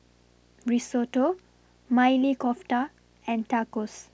Risotto Maili Kofta and Tacos